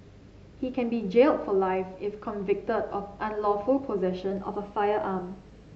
he can be jail for life if convicted of unlawful possession of a firearm